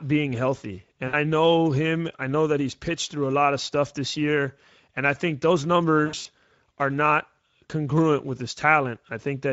being healthy. And I know him. I know that he's pitched through a lot of stuff this year, and I think those numbers are not congruent with his talent. I think that